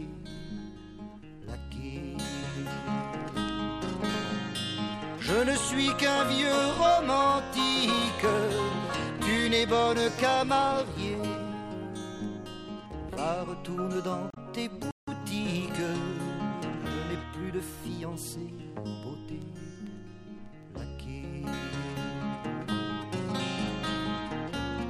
Je ne suis qu'un vieux romantique, tu n'es bonne qu'à marier. retourne dans tes boutiques, je n'ai plus de fiancée beauté.